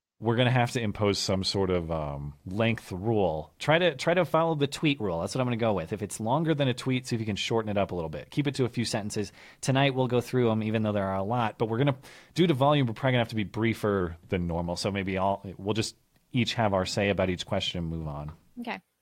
we're going to have to impose some sort of um, length rule. Try to try to follow the tweet rule. That's what I'm going to go with. If it's longer than a tweet, see if you can shorten it up a little bit. Keep it to a few sentences. Tonight we'll go through them, even though there are a lot. But we're going to due to volume, we're probably going to have to be briefer than normal. So maybe I'll we'll just each have our say about each question and move on. Okay.